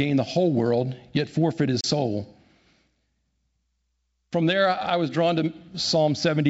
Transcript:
gain the whole world yet forfeit his soul? From there, I was drawn to Psalm